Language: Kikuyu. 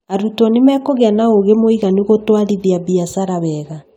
Arutwo nĩ makũgia na ũũgĩ mũiganu gũtwarithia biacara weega